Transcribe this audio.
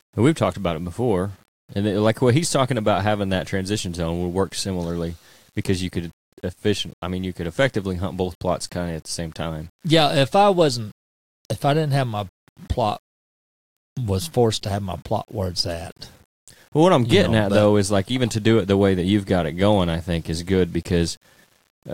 we've talked about it before, and it, like what he's talking about having that transition zone would work similarly because you could efficient. I mean, you could effectively hunt both plots kind of at the same time. Yeah, if I wasn't, if I didn't have my plot, was forced to have my plot where it's at. Well, what I'm getting you know, at but, though is like even to do it the way that you've got it going, I think is good because.